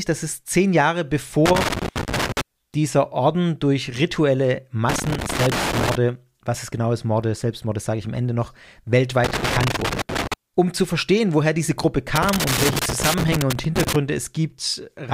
das ist zehn Jahre bevor dieser Orden durch rituelle Massenselbstmorde was es genau ist, Morde, Selbstmorde, sage ich am Ende noch, weltweit bekannt wurde. Um zu verstehen, woher diese Gruppe kam und welche Zusammenhänge und Hintergründe es gibt, reicht